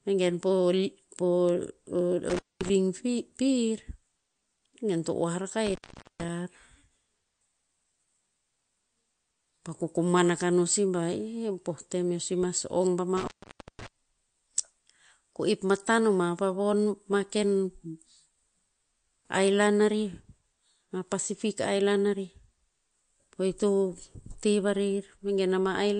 Vegen po living pi- pir, i gen to oah rakah pear. Pa kokoman akah no si bah, ih, po tem eo si mas ong pama Ko ep matan o ma pa von, ma ken aelan arih. Ma pacific aelan arih. Po o ito te varer. Vegen ama aelan